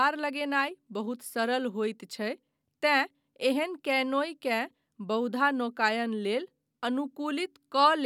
लगेनाय बहुत सरल होइत छै तेँ एहन कैनोय केँ बहुधा नौकायन लेल अनुकूलित कऽ